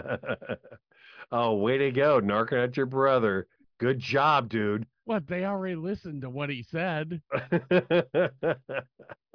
legal. Oh, way to go, narking at your brother. Good job, dude. What they already listened to what he said.